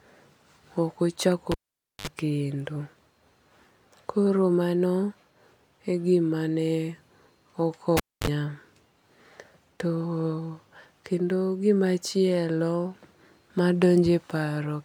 ok ochak knedo. Koro mano e gima ne okonya. To kendo gimachielo madonje paro